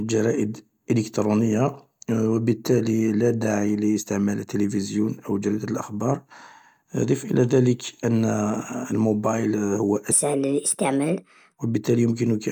جرائد إلكترونية و بالتالي لا داعي لاستعمال التلفزيون أو جريدة الأخبار ضف إلى ذلك أن الموبايل هو أسهل إستعمال و بالتالي يمكنك